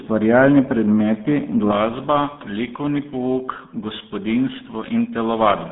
ustvarjalni predmeti, glasba, likovni pouk, gospodinjstvo in telovadba.